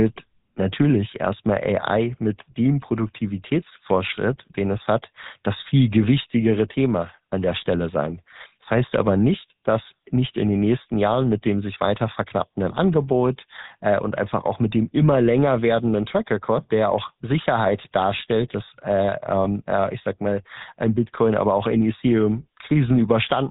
wird natürlich erstmal AI mit dem Produktivitätsfortschritt, den es hat, das viel gewichtigere Thema an der Stelle sein. Das heißt aber nicht, dass nicht in den nächsten Jahren mit dem sich weiter verknappenden Angebot äh, und einfach auch mit dem immer länger werdenden Track Record, der auch Sicherheit darstellt, dass äh, ähm, äh, ich sag mal ein Bitcoin, aber auch ein Ethereum Krisen überstanden